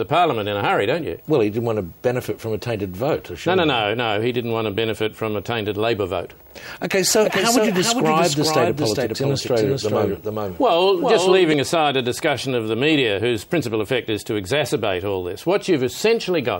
the Parliament in a hurry, don't you? Well, he didn't want to benefit from a tainted vote. No, no, no, no. He didn't want to benefit from a tainted Labor vote. Okay, so how would you describe the state of politics in Australia at the moment? Well, just leaving aside a discussion of the media, whose principal effect is to exacerbate all this, what you've essentially got,